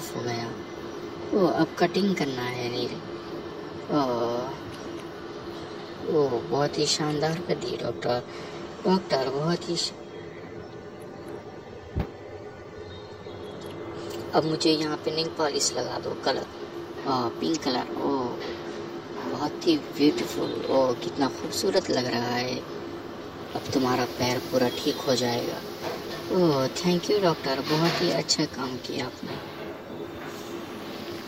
हो गया ओ अब कटिंग करना है रील ओ ओ बहुत ही शानदार कर दी डॉक्टर डॉक्टर बहुत ही शा... अब मुझे यहाँ पे नेल पॉलिश लगा दो कलर आ, पिंक कलर ओ बहुत ही ब्यूटीफुल ओ कितना खूबसूरत लग रहा है अब तुम्हारा पैर पूरा ठीक हो जाएगा ओह थैंक यू डॉक्टर बहुत ही अच्छा काम किया आपने